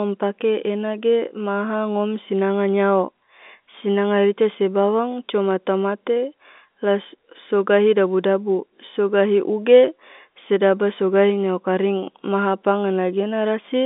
ngom pake ena ge maha ngom sinanga nyao, sinanga rica se bawang coma tomate la so gahi dabu-dabu, so gahi uge, sedaba so gahi nyao karing, maha pang ena gena rasi